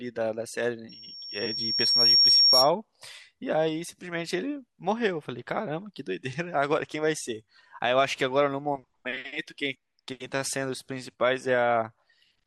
ali da, da série né, é, de personagem principal, e aí simplesmente ele morreu. Eu falei, caramba, que doideira, agora quem vai ser? Aí eu acho que agora no momento, quem, quem tá sendo os principais é a.